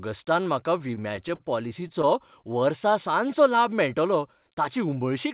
ऑगस्टांत म्हाका विम्याच्या पॉलिसीचो वर्सासनाचो लाब मेळटलो ताची उमळशीक